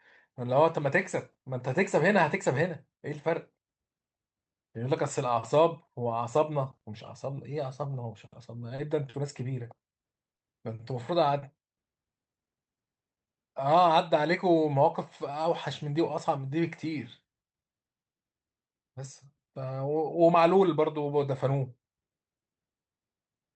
اللي هو طب ما تكسب ما انت هتكسب هنا هتكسب هنا ايه الفرق يقول لك اصل الاعصاب هو اعصابنا ومش اعصابنا ايه اعصابنا ومش اعصابنا ايه ده انتوا ناس كبيره ده انتوا المفروض عد... اه عدى عليكم مواقف اوحش من دي واصعب من دي بكتير بس ف... و... ومعلول برضو دفنوه